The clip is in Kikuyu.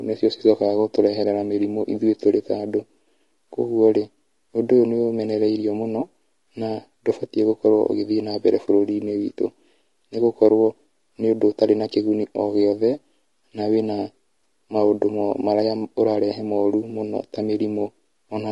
nĩ cio cicokaga gũtũrehera mĩrimũ ithuĩ tũrĩ ta andũ, kwoguo rĩ ũndũ ũyũ nĩ ũmenereirio mũno na ndũbatie gũkorwo ũgĩthiĩ na mbere bũrũri wĩtũ, nĩ gũkorwo nĩ ũndũ ũtarĩ na kĩguni o gĩothe na wĩna maũndũ marĩa ũrarehe moru mũno, ta mĩrimũ ona